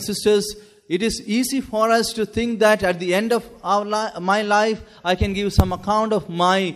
sisters it is easy for us to think that at the end of li- my life, I can give some account of my